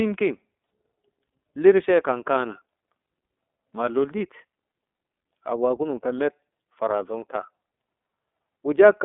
kin lirchee kan kan maa lolii ti haa wagunun kaa met faraa zoŋ tan, wujaa